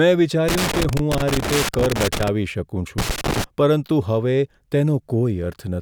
મેં વિચાર્યું કે હું આ રીતે કર બચાવી શકું છું, પરંતુ હવે તેનો કોઈ અર્થ